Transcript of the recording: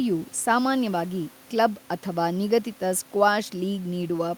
ಸಾಮಾನ್ಯವಾಗಿ ಕ್ಲಬ್ ಅಥವಾ ನಿಗದಿತ ಸ್ಕ್ವಾಷ್ ಲೀಗ್ ನೀಡುವ